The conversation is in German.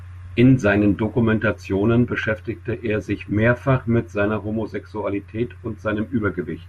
In seinen Dokumentationen beschäftigte er sich mehrfach mit seiner Homosexualität und seinem Übergewicht.